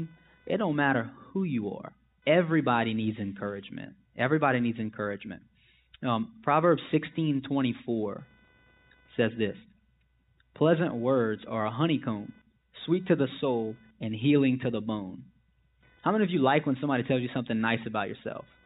it don't matter who you are. Everybody needs encouragement. Everybody needs encouragement. Um, Proverbs 16, 24 says this, Pleasant words are a honeycomb, sweet to the soul and healing to the bone. How many of you like when somebody tells you something nice about yourself?